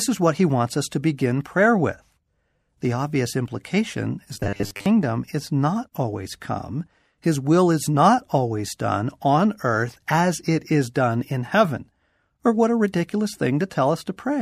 this is what he wants us to begin prayer with. The obvious implication is that his kingdom is not always come, his will is not always done on earth as it is done in heaven. Or what a ridiculous thing to tell us to pray.